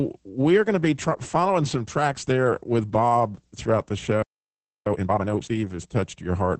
we are going to be tr- following some tracks there with Bob throughout the show. And Bob, I know Steve has touched your heart